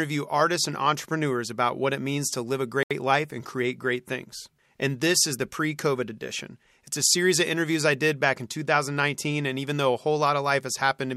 interview artists and entrepreneurs about what it means to live a great life and create great things. And this is the pre COVID edition. It's a series of interviews I did back in 2019, and even though a whole lot of life has happened in